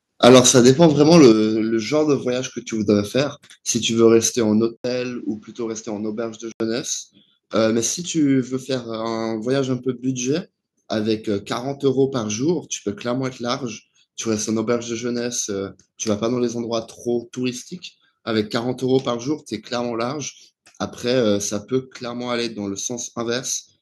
Alors, ça dépend vraiment le, le genre de voyage que tu voudrais faire. Si tu veux rester en hôtel ou plutôt rester en auberge de jeunesse. Euh, mais si tu veux faire un voyage un peu budget, avec euh, 40 euros par jour, tu peux clairement être large. Tu restes en auberge de jeunesse, euh, tu vas pas dans les endroits trop touristiques. Avec 40 euros par jour, tu es clairement large. Après, euh, ça peut clairement aller dans le sens inverse.